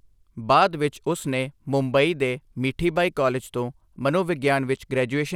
ਬਾਅਦ ਵਿੱਚ ਉਸ ਨੇ ਮੁੰਬਈ ਦੇ ਮੀਠੀਬਾਈ ਕਾਲਜ ਤੋਂ ਮਨੋਵਿਗਿਆਨ ਵਿੱਚ ਗ੍ਰੈਜੂਏਸ਼ਨ